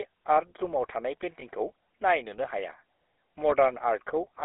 art रुमाव थानाय बै पेन्टिंखौ नायनोनो हाया; मडार्न आर्टखौ